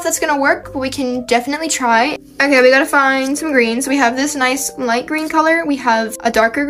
if that's gonna work, but we can definitely try. Okay, we gotta find some greens. We have this nice light green color. We have a darker